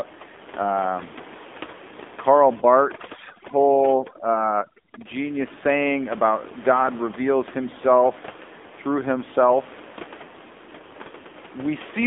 um, Karl Barth's whole uh, genius saying about God reveals himself through himself we see